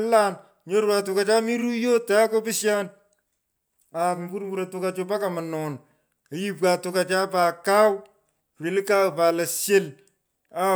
anyorwan tukachan mi ruyot ataye kopushan. aa mburmburon tukachuu mbaka monon ayipwan tukachan pat kuu. kureli kau lo siet. awoo